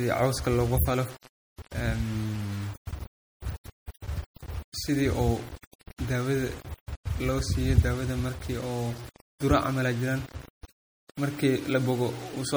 sidii qowska logafalo, marki labogo uu